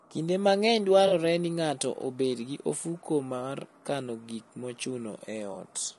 Kinde mang'eny dwarore ni ng'ato obed gi ofuko mar kano gik mochuno e ot.